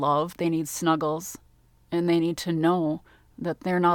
love, they need snuggles, and they need to know that they're not